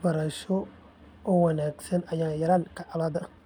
waxbarasho oo wanaagsan ayaa yarayn kara colaadaha .